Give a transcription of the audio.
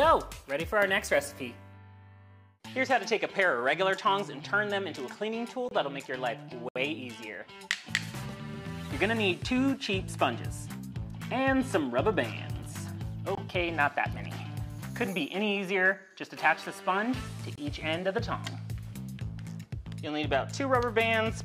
go, ready for our next recipe. Here's how to take a pair of regular tongs and turn them into a cleaning tool that'll make your life way easier gonna need two cheap sponges and some rubber bands. Okay, not that many. Couldn't be any easier. Just attach the sponge to each end of the tong. You'll need about two rubber bands